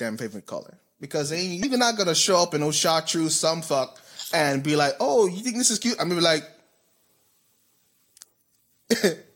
favorite color. Because you're not gonna show up in no chartreuse some fuck and be like, oh, you think this is cute? I'm gonna be like